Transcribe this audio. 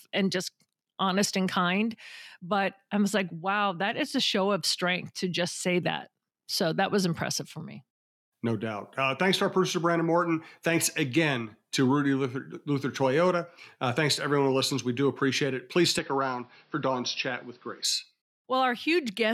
and just honest and kind. But I was like, wow, that is a show of strength to just say that. So that was impressive for me. No doubt. Uh, thanks to our producer, Brandon Morton. Thanks again to Rudy Luther, Luther Toyota. Uh, thanks to everyone who listens. We do appreciate it. Please stick around for Dawn's chat with Grace. Well, our huge guest